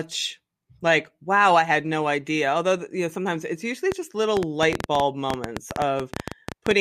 much like wow i had no idea although you know sometimes it's usually just little light bulb moments of